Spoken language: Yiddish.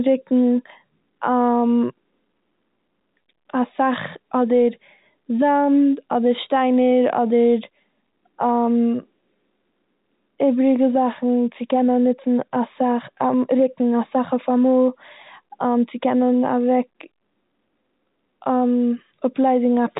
ריקן אסאך אדער זאמד אדער שטיינער אדער איבריגע זאכן צו קענען נוצן אסאך- רוקן אסאך אויף א מאל צו קענען אוועק- אפליידיגן א